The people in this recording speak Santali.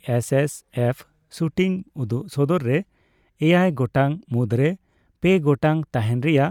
ᱟᱭᱹᱮᱥᱹᱮᱥᱹᱮᱯᱷ ᱥᱩᱴᱤᱝ ᱩᱫᱩᱜ ᱥᱚᱫᱚᱨ ᱨᱮ, ᱮᱭᱟᱭ ᱜᱟᱴᱟᱝ ᱢᱩᱫᱨᱮ ᱓ᱯᱮ ᱜᱟᱴᱟᱝ ᱛᱟᱦᱮᱸᱱ ᱨᱮᱭᱟᱜ